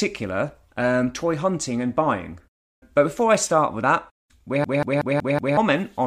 particular, um, toy hunting and buying. But before I start with that, we had comment on